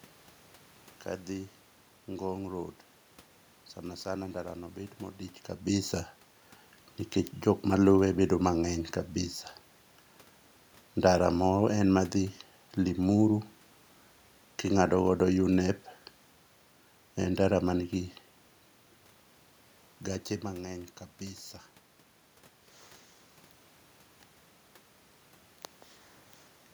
kadhi Ngong' road sana sana ndara no bet modich kabisa nikech jok maluwe bedo mang'eny kabisa. Ndara moro en madhi Limuru kingado godo Unep en ndara manigi gache mang'eny kabisa.